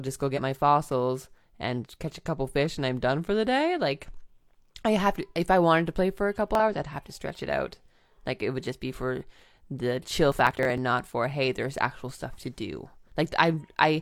just go get my fossils and catch a couple fish and I'm done for the day. Like, I have to, if I wanted to play for a couple hours, I'd have to stretch it out. Like, it would just be for the chill factor and not for hey, there's actual stuff to do. Like I I